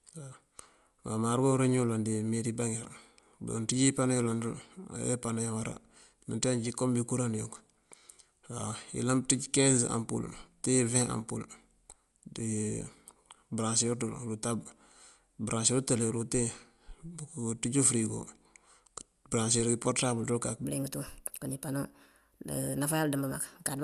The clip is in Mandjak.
Má mee ruwa ureeno uloŋ dímeri bañel. Baloŋ ţíj ipano ţul ayeparël nee awará imënţa ací kom kuraŋ unk waw ayëlan kanţíj kenz ampul unk tee veeŋ ampul tee bëraŋësir ţël utab, bërasërir utele tee unţíj ufërigo bësarësir uporëtabël bëţ kak bëliyëng tú kon ipano naf yul dembë mak. Mëmkaţ bá